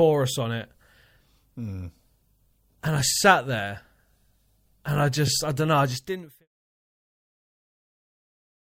chorus on it, mm. and I sat there, and I just I don't know. I just didn't feel good at all. And then I